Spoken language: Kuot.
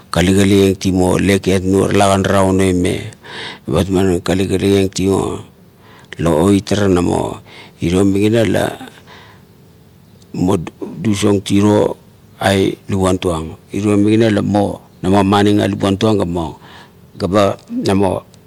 kalikali ieng timo laibe nuo, tulakan iurau noime bat man kalukisa ieng timuo, la oitara namo, irio migana la muo dusong tiro ai luguan tuang, irio migana namo amani ai luguan tueng ga na mo